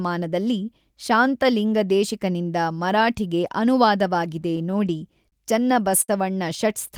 ಶತಮಾನದಲ್ಲಿ ಶಾಂತಲಿಂಗ ದೇಶಿಕನಿಂದ ಮರಾಠಿಗೆ ಅನುವಾದವಾಗಿದೆ ನೋಡಿ ಚನ್ನಬಸವಣ್ಣ ಷಟ್ಸ್ಥಲ